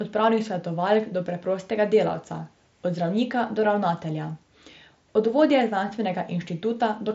Od pravnih svetovalk do preprostega delavca, od zdravnika do ravnatelja, od vodje znanstvenega inštituta do